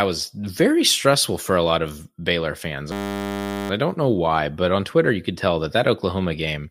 was very stressful for a lot of Baylor fans. I don't know why, but on Twitter you could tell that that Oklahoma game,